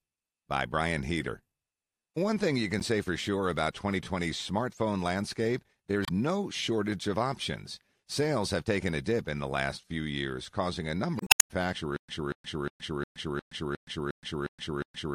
by Brian Heater. One thing you can say for sure about 2020's smartphone landscape, there's no shortage of options. Sales have taken a dip in the last few years, causing a number manufacturers certainly